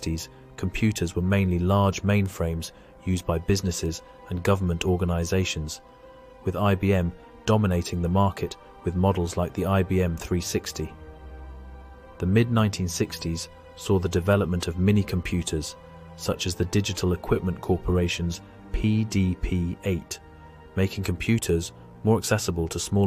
computers were mainly large mainframes used by businesses and government organizations, with IBM dominating the market with models like the IBM 360 the mid-1960s saw the development of mini-computers, such as the Digital Equipment Corporation's PDP-8, making computers more accessible to smaller